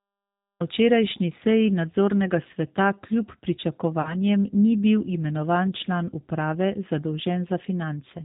včerajšnji seji nadzornega sveta kljub pričakovanjem ni bil imenovan član uprave, zadolžen za finance.